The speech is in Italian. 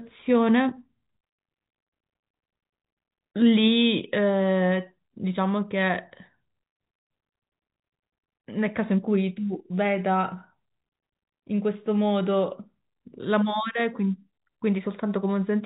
lì eh, diciamo che nel caso in cui tu veda In questo modo l'amore, quin- quindi soltanto come un